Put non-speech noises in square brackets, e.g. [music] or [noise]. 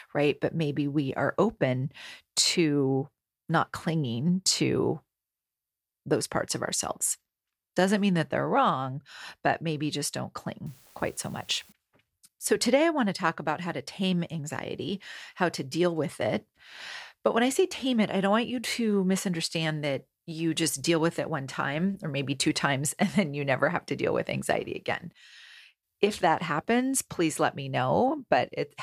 right but maybe we are open to not clinging to those parts of ourselves doesn't mean that they're wrong but maybe just don't cling quite so much. So, today I want to talk about how to tame anxiety, how to deal with it. But when I say tame it, I don't want you to misunderstand that you just deal with it one time or maybe two times [laughs] and then you never have to deal with anxiety again. If that happens, please let me know, but it